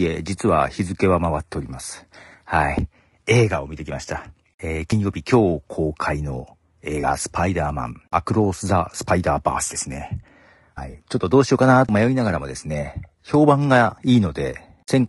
え、実は日付は回っております。はい。映画を見てきました。えー、金曜日今日公開の映画、スパイダーマン、アクロース・ザ・スパイダーバースですね。はい。ちょっとどうしようかなと迷いながらもですね、評判がいいので、先